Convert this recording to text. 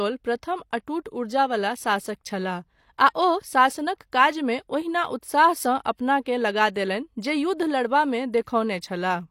चोल प्रथम अटूट ऊर्जा वला शासक छलाह, आ ओ शासनक काजमे ओहिना उत्साहसँ अपनाकेँ लगा देलनि जे युद्ध लड़बामे देखौने छलाह।